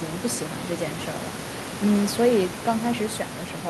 经不喜欢这件事儿了。嗯，所以刚开始选的时